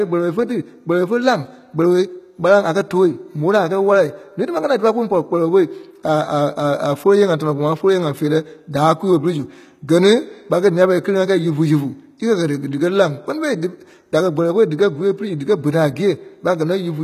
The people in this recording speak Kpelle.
kɛ̀ Kpɛlɛɛ woo fé tí. Kpɛlɛɛ woo fé laŋ. Kpɛlɛɛ woo kpalaŋ a kɛ̀ tóo, mò laa a kɛ̀ wála. Nuui támaa káa naa dífe kpîŋ pɔri Kpɛlɛɛ woo bó. A- a- a- a fólo nyee ŋa tɔnɔ kpaa maŋ fólo nyee ŋa feerɛ dáa kwii-woo pili su. Gɛ ní ɓa kɛ̀ nîa-pɛlɛɛ kili-ŋa kɛ̀ ɣifu-ɣifu. Ífe kɛ̀ dí- dí kɛ́ laŋ kpɛ́ni fêi dí- da kɛ̀ Kpɛlɛɛ woo díkɛ kwii-woo pili su díkɛ bene a gîe ɓa kɛ̀ nɔ́ ɣifu-ɣifu